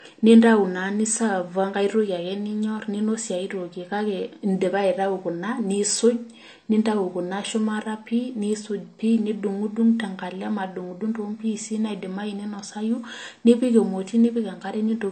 nintau naa ni serve we nkae toki ake ninyor ninosie ai toki. Kake indipa aitau kuna niisuj nintau kuna shumata pii nisuj pii nidung'dung' te nkalem adung'dung' to mpiisi naidimayu ninosayu nipik emoti, nipik enkare